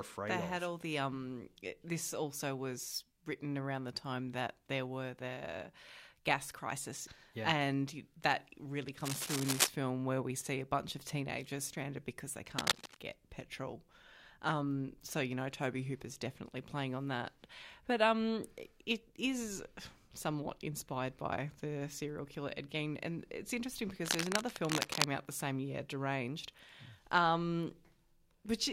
afraid they of. They had all the um. This also was written around the time that there were the gas crisis. Yeah. And that really comes through in this film where we see a bunch of teenagers stranded because they can't get petrol. Um, so, you know, Tobe Hooper's definitely playing on that. But um, it is somewhat inspired by the serial killer Ed Gein. And it's interesting because there's another film that came out the same year, Deranged, um, which